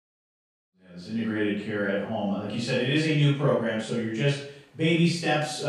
That's awesome. Yeah, this integrated care at home. Like you said, it is a new program. So you're just baby steps uh,